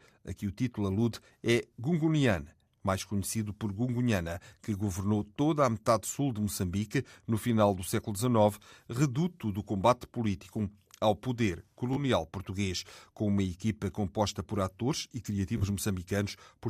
a que o título alude, é Gungunian mais conhecido por Gungunhana, que governou toda a metade sul de Moçambique no final do século XIX, reduto do combate político ao poder colonial português, com uma equipa composta por atores e criativos moçambicanos,